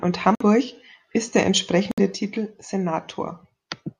und Hamburg ist der entsprechende Titel Senator.